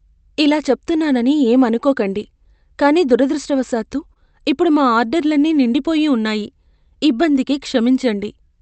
ఇలా చెప్తున్నానని ఏం అనుకోకండి, కానీ దురదృష్టవశాత్తు, ఇప్పుడు మా ఆర్డర్లన్నీ నిండిపోయి ఉన్నాయి. ఇబ్బందికి క్షమించండి.